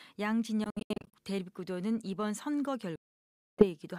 양 진영의 대립구도는 이번 선거 결과의 열쇠이기도